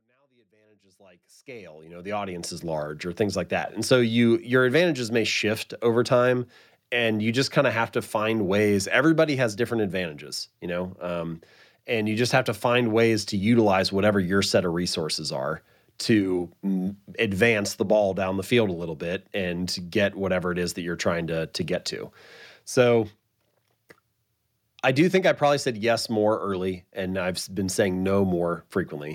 now the advantage is like scale you know the audience is large or things like that and so you your advantages may shift over time and you just kind of have to find ways everybody has different advantages you know um, and you just have to find ways to utilize whatever your set of resources are to mm, advance the ball down the field a little bit and get whatever it is that you're trying to to get to so I do think I probably said yes more early, and I've been saying no more frequently.